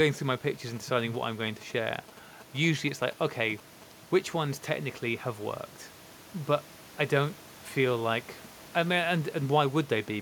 going through my pictures and deciding what I'm going to share, usually it's like, okay, which ones technically have worked? But I don't feel like, I mean, and, and why would they be?